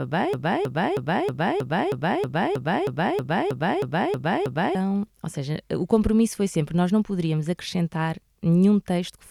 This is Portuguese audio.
bem atenção. Ou seja, o compromisso foi sempre: nós não poderíamos acrescentar nenhum texto que